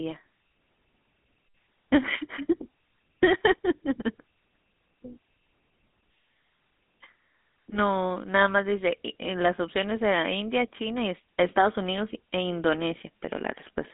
No, nada más dice, i- en las opciones eran India, China, y es- Estados Unidos e Indonesia, pero la respuesta